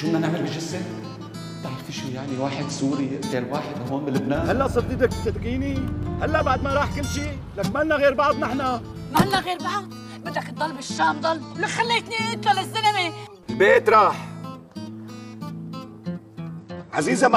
شو بدنا نعمل بالجثة؟ بتعرفي شو يعني واحد سوري يقتل واحد هون بلبنان؟ هلا صرت بدك تتركيني؟ هلا بعد ما راح كل شيء؟ لك مالنا غير بعض نحن مالنا غير بعض؟ بدك تضل بالشام ضل لك خليتني اقتل للزلمة البيت راح عزيزة